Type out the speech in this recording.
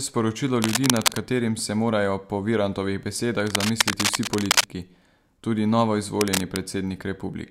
sporočilo ljudi, nad katerim se morajo po Virantovih besedah zamisliti vsi politiki, tudi novoizvoljeni predsednik republike.